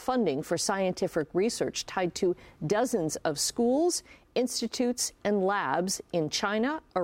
funding for scientific research tied to dozens of schools, institutes, and labs in China,